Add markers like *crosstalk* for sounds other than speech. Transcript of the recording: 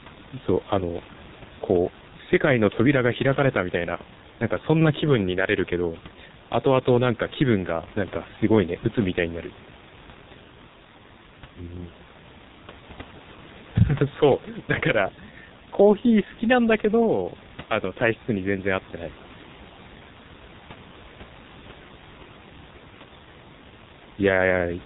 そう、あの、こう、世界の扉が開かれたみたいな、なんかそんな気分になれるけど、後々なんか気分がなんかすごいね、鬱みたいになる。うん *laughs* そう。だから、コーヒー好きなんだけど、あの、体質に全然合ってない。いやい